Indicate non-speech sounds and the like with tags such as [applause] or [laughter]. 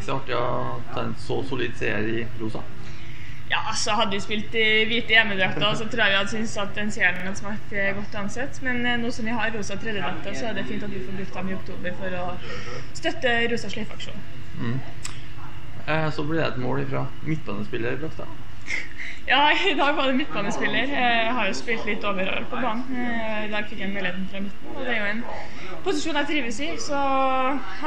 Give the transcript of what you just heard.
ekstra artig å ta en så solid seier i rosa? Ja, så Hadde vi spilt i hvite hjemmedrakter, så tror jeg vi hadde syntes at den seieren hadde vært eh, godt ansett. Men eh, nå som vi har rosa tredjedrakter, så er det fint at vi får brukt dem i oktober for å støtte rosa sløyfeaksjonen. Mm. Eh, så blir det et mål ifra midtbanespiller i Blakstad. [laughs] ja, i dag var det midtbanespiller. Eh, jeg har jo spilt litt overalt på banen. I dag fikk jeg muligheten fra midten, og det er jo en posisjon jeg trives i. Så